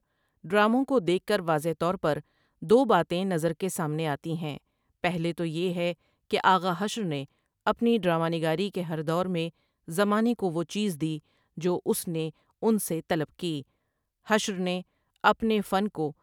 ڈراموں کو دیکھ کر واضح طور پر دو باتیں نظر کے سامنے آتی ہیں پہلی تو یہ ہے کہ آغا حشر نے اپنی ڈراما نگاری کے ہر دور میں زمانے کو وہ چیز دِی جو اُس نے اُن سے طلب کی حشر نے اپنے فن کو